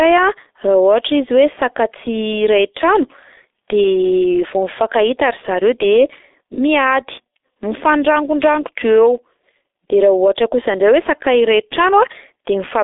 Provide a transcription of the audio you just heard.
a raha ohatra izy hoe saka tsy iray trano de vao mifankahita ry zareo de miady, mifandrangondrangotra eo, de raha ohatra kosa indray hoe saka iray trano a de